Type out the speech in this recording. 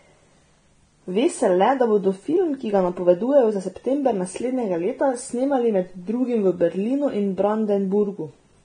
Ve se le, da bodo film, ki ga napovedujejo za september naslednjega leta, snemali med drugim v Berlinu in Brandenburgu.